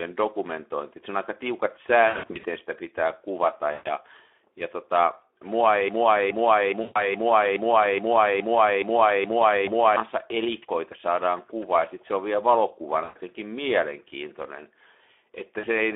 dokumentointi. Se on aika tiukat säännöt, miten sitä pitää kuvata ja, ja tota, mua ei tahansa elikoita saadaan kuvaa ja sitten se on vielä valokuvana jotenkin mielenkiintoinen – että se ei,